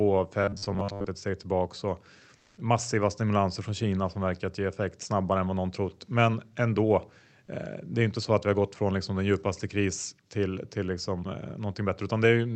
på av Fed som har tagit ett steg tillbaka och massiva stimulanser från Kina som verkar ge effekt snabbare än vad någon trott. Men ändå, eh, det är inte så att vi har gått från liksom den djupaste kris till, till liksom eh, någonting bättre, utan det är